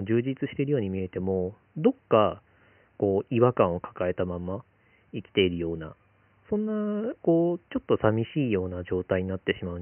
充実してるように見えてもどっかこう違和感を抱えたまま生きているようなそんなこうちょっと寂しいような状態になってしまうん